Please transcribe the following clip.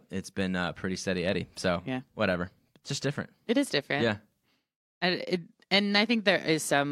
it's been uh, pretty steady Eddie. So yeah, whatever. It's just different. It is different. Yeah, and it, and I think there is some